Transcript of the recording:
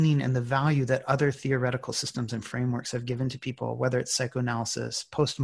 and the value that other theoretical systems and frameworks have given to people, whether it's psychoanalysis,